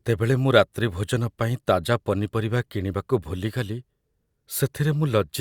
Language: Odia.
ଯେତେବେଳେ ମୁଁ ରାତ୍ରିଭୋଜନ ପାଇଁ ତାଜା ପନିପରିବା କିଣିବାକୁ ଭୁଲିଗଲି, ସେଥିରେ ମୁଁ ଲଜ୍ଜିତ